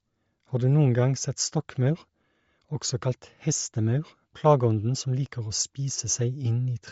Har du noen gang sett stokkmaur, også kalt hestemaur, plageånden som liker å spise seg inn i